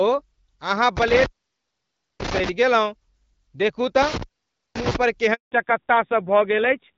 अहाँ गेलहुँ? देखू तँ पर केहन चकत्ता सब भऽ गेल अछि!